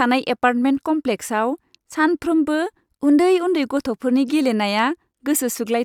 थानाय एपार्टमेन्ट कम्प्लेक्साव सानफ्रोमबो उन्दै उन्दै गथ'फोरनि गेलेनाया गोसो